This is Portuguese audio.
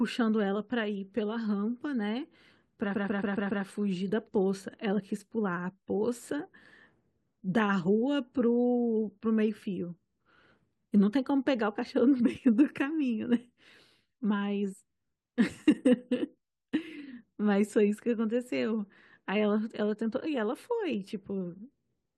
puxando ela para ir pela rampa, né, para fugir da poça, ela quis pular a poça da rua pro, pro meio-fio. E não tem como pegar o cachorro no meio do caminho, né? Mas, mas foi isso que aconteceu. Aí ela, ela tentou, e ela foi, tipo.